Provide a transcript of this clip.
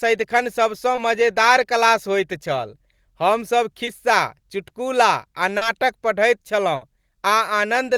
सदिखन सबसँ मजेदार क्लास होइत छल। हमसभ खिस्सा , चुटकुला, आ नाटक पढ़ैत छलहुँ आ आनन्द